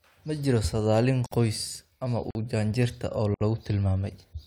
Ma jiro saadaalin qoys ama u janjeerta oo lagu tilmaamay.